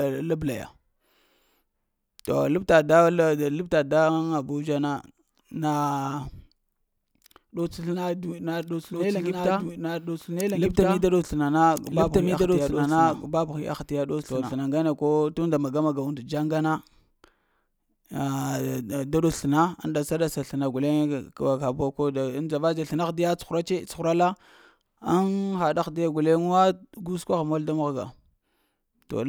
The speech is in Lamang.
labla ya. to labtad da la labtaɗ dan abuja na nah ɗots slna duni na doti slne laŋgipta labta mi da dots sləna na paphi ahdiya dots sləna. To slna ŋgana ko mamaga and janga na da ɗots slna ŋ ɗatsa-ɗatsa sləna guleŋe əek ha ko ko da ŋ dzava-dza slna ahde tsuhurace tsuhva la ŋ haɗahde guleŋ wo, ga sikwa ha mol da mahga, to